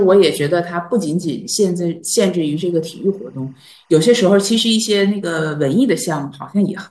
我也觉得它不仅仅限制限制于这个体育活动，有些时候其实一些那个文艺的项目好像也